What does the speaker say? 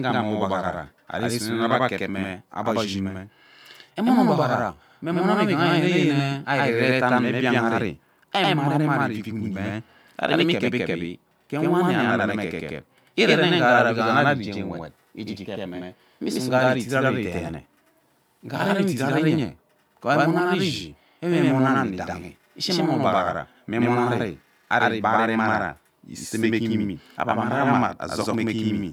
mme ugaghara arisune nne ebe kep me ebe shin emon ugbaghara me emon ewe ighayene ari reme idan me biang ari, ari mmara mmara ivuu gwunime ari me kevi kevi ke wani ano are me eke kep irene ughara we ighaha ugiee ani ari jee nwet igee kep me imusu ughara idit ari deene ughara ugee edu ari ngee emon ari ishin nwe me emon ano idohi ishi emone ugbaghara mme iseme ke imie ebe amari azodme ke imme.